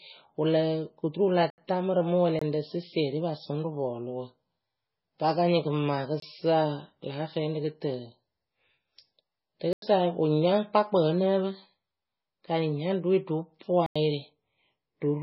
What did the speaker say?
wɨlǝ koturu wɨla tamɨ rɨ mɨ wɛlɛŋɖǝ sɩsɩrɩ pasʊarɨ pɔlʊwǝ paa ka nyɩŋ kɨmaakɨsa kɨ láa fɛ ǝrɨ kɨtǝǝ rɨkɨsa wɨnyaŋkpakpǝ wǝ nǝ́ǝ pɨ kanyɩŋ nyaŋɖɨwe ɖo poayɩrɩ ɖo